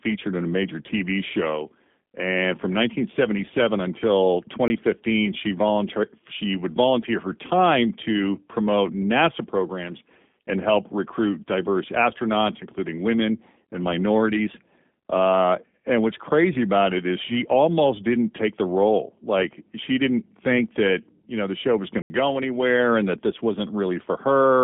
featured in a major TV show. And from 1977 until 2015, she volunteer she would volunteer her time to promote NASA programs and help recruit diverse astronauts, including women and minorities. Uh, and what's crazy about it is she almost didn't take the role. Like she didn't think that you know the show was going go anywhere and that this wasn't really for her